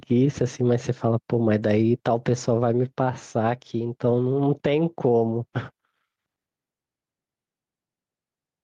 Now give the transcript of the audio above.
preguiça, assim, mas você fala, pô, mas daí tal pessoa vai me passar aqui, então não tem como.